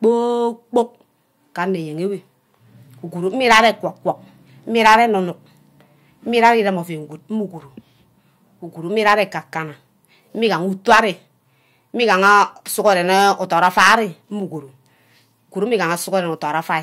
kpor kpork ke anor ayen ewe uguru mme erei ari irem ouen good mme uguru uguru mme erei ari akskana mme gaha utu ari mme igaha sughuren itod auai re mme uguru. uguru mme igaha sughuren idod auai.